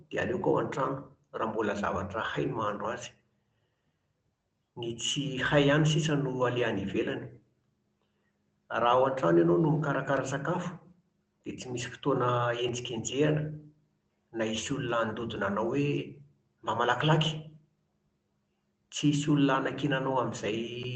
dia aleoko ao an-trano raha mbola zavatra hay ny mahandro azy. Ny tsy hay ihany sisa no aleha any ivelany. Raha ao an-trano ianao no mikarakara sakafo, dia tsy misy fotoana henjikenjehana, na misy olona handodona anao hoe: Mba malakilaky! Tsy hisy olona hanakiana anao amin'izay